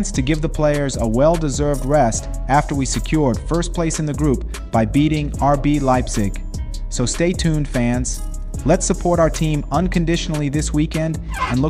to give the players a well-deserved rest after we secured first place in the group by beating RB Leipzig. So stay tuned fans. Let's support our team unconditionally this weekend and look